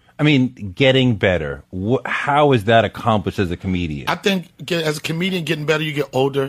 I mean, getting better. How is that accomplished as a comedian? I think as a comedian, getting better, you get older.